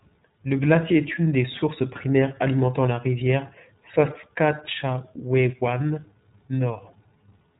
Le glacier est une des sources primaires alimentant la rivière Saskatchewan Nord.